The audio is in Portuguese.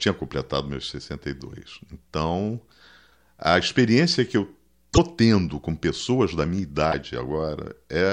tinha completado meus 62. Então, a experiência que eu tô tendo com pessoas da minha idade agora